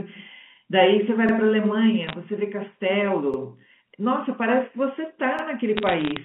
Daí você vai para a Alemanha, você vê castelo. Nossa, parece que você tá naquele país,